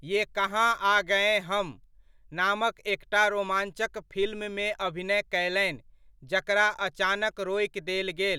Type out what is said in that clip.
'ये कहाँ आ गए हम' नामक एकटा रोमाञ्चक फिल्ममे अभिनय कयलनि, जकरा अचानक रोकि देल गेल।